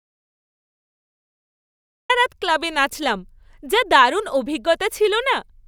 রাত ক্লাবে নাচলাম। যা দারুণ অভিজ্ঞতা ছিল না!